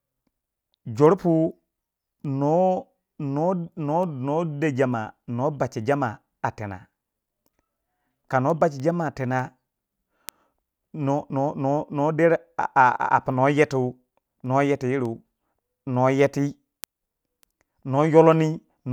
jor pu nwo- nwo- nwo- nwo de jama nwo basha jama ạtena ka numa bashi jama a tena nwo- nwo- nwo- nwo nuwa der a a puno yeti yirri nuwa yeti nuwa yolani